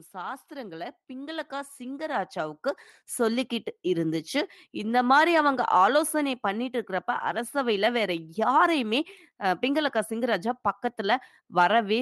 சாஸ்திரங்களை பிங்களக்கா சிங்கராஜாவுக்கு சொல்லிக்கிட்டு இருந்துச்சு இந்த மாதிரி அவங்க ஆலோசனை பண்ணிட்டு இருக்கிறப்ப அரசவையில வேற யாரையுமே பிங்களக்கா சிங்கராஜா பக்கத்துல வரவே